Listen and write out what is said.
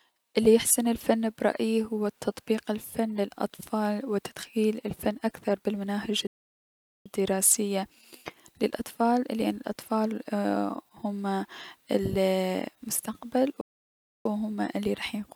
الي يحسن الفن برأيي هو تطبيق فن الأطفال و تدخيل الفن اكثر بالمناهج الدراسية للأطفال لأن الأطفال هم المستقبل و هم الي راح